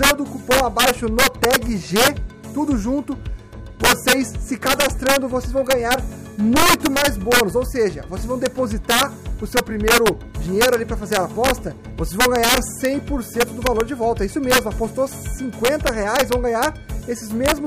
usando o cupom abaixo no tag G, tudo junto, vocês se cadastrando, vocês vão ganhar muito mais bônus. Ou seja, vocês vão depositar o seu primeiro dinheiro ali para fazer a aposta, vocês vão ganhar 100% do valor de volta. É isso mesmo, apostou 50 reais, vão ganhar esses mesmos